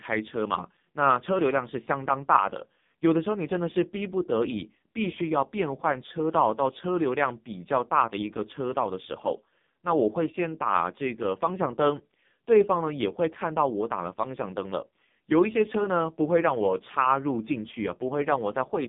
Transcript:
开车嘛，那车流量是相当大的。有的时候你真的是逼不得已，必须要变换车道到车流量比较大的一个车道的时候，那我会先打这个方向灯，对方呢也会看到我打了方向灯了。有一些车呢不会让我插入进去啊，不会让我在会